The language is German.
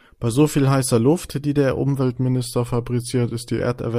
Bei so viel heißer Luft, die der Umweltminister fabriziert, ist die Erderwärmung